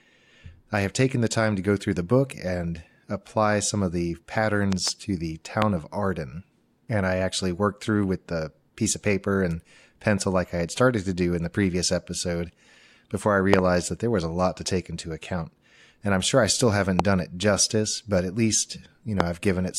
I have taken the time to go through the book and apply some of the patterns to the town of Arden. And I actually worked through with the piece of paper and pencil like I had started to do in the previous episode before I realized that there was a lot to take into account and I'm sure I still haven't done it justice, but at least, you know, I've given it